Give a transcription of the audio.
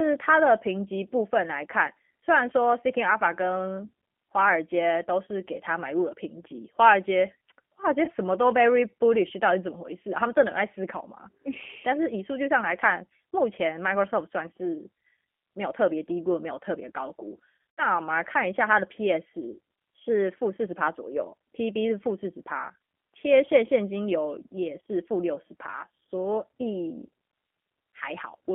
是它的评级部分来看，虽然说 Seeking Alpha 跟华尔街都是给它买入了评级，华尔街华尔街什么都 very bullish，到底怎么回事？他们真的有在思考吗？但是以数据上来看，目前 Microsoft 算是没有特别低估，没有特别高估。那我们来看一下它的 P/S 是负四十趴左右，P/B 是负四十趴。贴现现金流也是负六十趴，所以还好，我